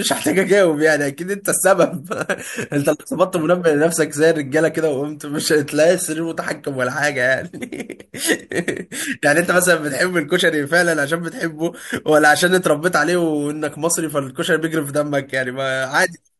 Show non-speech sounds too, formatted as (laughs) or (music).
مش هحتاج اجاوب يعني اكيد انت السبب (laughs) انت اللي ظبطت منبه لنفسك زي الرجالة كده وقمت مش هتلاقي السرير متحكم ولا حاجة يعني (laughs) يعني انت مثلا بتحب الكشري فعلا عشان بتحبه ولا عشان اتربيت عليه وانك مصري فالكشري بيجري في دمك يعني ما عادي